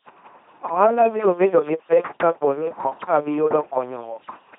ohanda biro bedo gi pek kapo ni ok abiyudo konyruok